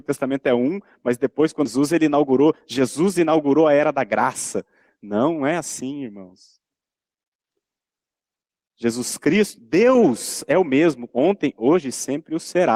Testamento é um, mas depois quando Jesus, ele inaugurou, Jesus inaugurou a era da graça. Não é assim, irmãos. Jesus Cristo, Deus é o mesmo ontem, hoje e sempre o será.